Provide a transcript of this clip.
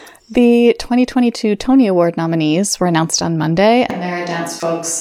The 2022 Tony Award nominees were announced on Monday, and there are dance folks